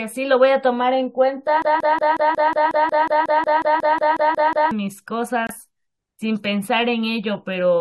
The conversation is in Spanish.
Sí, lo voy a tomar en cuenta mis cosas sin pensar en ello, pero